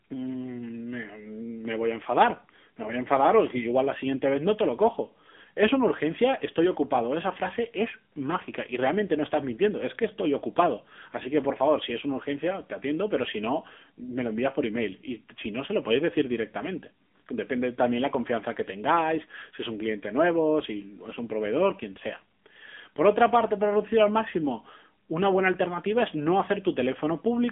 Mm, me, me, voy a enfadar. Me voy a enfadar o igual la siguiente vez no te lo cojo. Es una urgencia, estoy ocupado. Esa frase es mágica y realmente no estás mintiendo, es que estoy ocupado. Así que por favor, si es una urgencia, te atiendo, pero si no, me lo envías por email. Y si no, se lo podéis decir directamente depende también la confianza que tengáis, si es un cliente nuevo, si es un proveedor, quien sea. Por otra parte, para reducir al máximo, una buena alternativa es no hacer tu teléfono